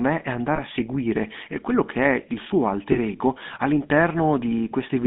me è andare a seguire eh, quello che è il suo alter ego all'interno di queste